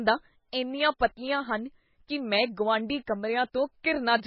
ਕੰਧਾਂ ਇੰਨੀਆਂ ਪਤਲੀਆਂ ਹਨ ਕੀ ਮੈਂ ਗੁਆਂਢੀ ਕਮਰਿਆਂ ਤੋਂ ਘਿਰਨਾਜਨਕ